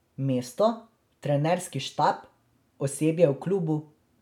Mesto, trenerski štab, osebje v klubu...